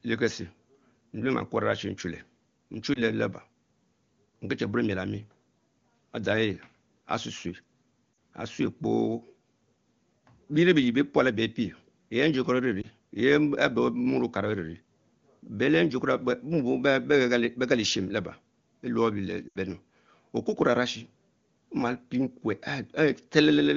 Lekese mlue maa kurr arashi nchile nehule laba, ndzams the burie miel ami ketsue tsue, Atsuekpo bene bompin bepul ebich apich. yeh njickoro averie, yes muorr okara anene, beh le muon elr bekalisnin belich ebenu, okukun araswie oma bie nkwee are tsetele